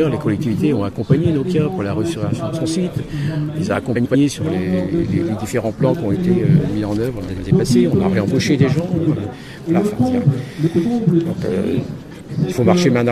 l'heure, les collectivités ont accompagné Nokia pour la restauration de son site. Ils ont accompagné sur les, différents plans qui ont été euh, mis en œuvre les années passées. On a réembauché des gens. Euh, euh, il faut marcher main dans